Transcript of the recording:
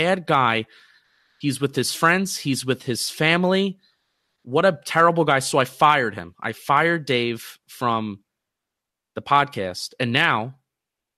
bad guy. He's with his friends, he's with his family. What a terrible guy. So I fired him. I fired Dave from the podcast. And now,